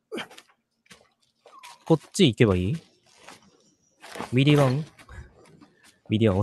こっち行けばいいミリワンミディアン